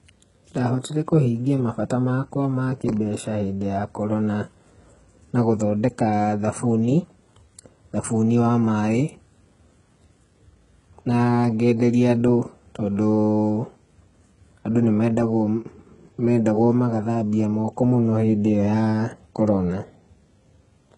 Ndahotire kũhingia mabata makwa ma kĩmbeca hĩndĩ ya Korona na gũthondeka thabuni, thabuni wa maĩ, na ngenderia andũ tondũ andũ nĩ mendagwo, mendagwo magathambia moko mũno hĩndĩ ĩyo ya korona.